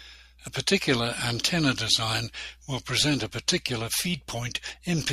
A particular antenna design will present a particular feedpoint